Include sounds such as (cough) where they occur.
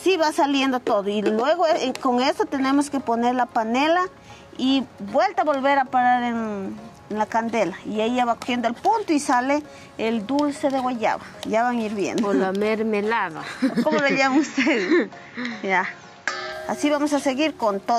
va saliendo todo. Y luego eh, con esto tenemos que poner la panela y vuelta a volver a parar en, la candela. Y ya va cogiendo el punto y sale el dulce de guayaba. Ya van a ir viendo. O la mermelada. ¿Cómo le llaman (laughs) ustedes? ya. Así vamos a seguir con toda